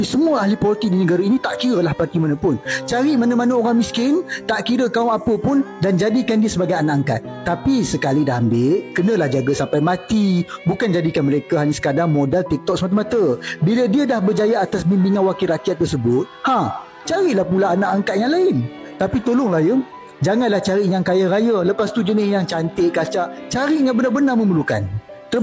semua ahli politik di negara ini tak kira lah parti mana pun cari mana-mana orang miskin tak kira kau apa pun dan jadikan dia sebagai anak angkat tapi sekali dah ambil kenalah jaga sampai mati bukan jadikan mereka hanya sekadar modal TikTok semata-mata bila dia dah berjaya atas bimbingan wakil rakyat tersebut ha carilah pula anak angkat yang lain tapi tolonglah ya Janganlah cari yang kaya raya Lepas tu jenis yang cantik, kacak Cari yang benar-benar memerlukan